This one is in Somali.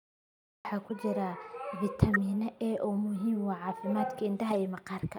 waxaa ku jira fitamiin A oo muhiim u ah caafimaadka indhaha iyo maqaarka.